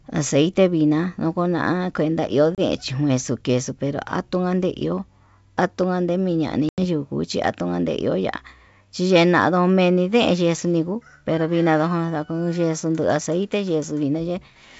aceite vina'a nokona kuenta iho deen chi uu queso pero atuu ande iho, atuu añemiñani nayunguchi atuanden iho ya'á chiyenado meni yee yexo nenguu pero vinadago yexo nguu aceite yexo vine ye'e,